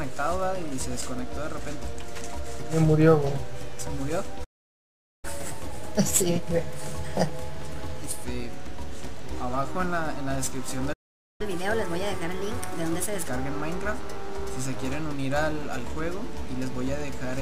conectado ¿verdad? y se desconectó de repente. Se murió, güey. ¿Se murió? sí, güey. Este, abajo en la, descripción del video les voy a dejar el link de donde se descarga en Minecraft si se quieren unir al, juego y les voy a dejar